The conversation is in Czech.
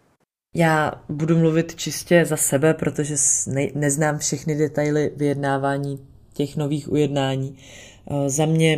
Já budu mluvit čistě za sebe, protože neznám všechny detaily vyjednávání těch nových ujednání. Eh, za mě